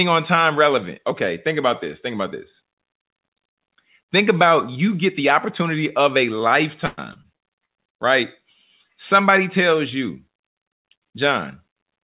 on time relevant? Okay, think about this. Think about this. Think about you get the opportunity of a lifetime, right? Somebody tells you, John,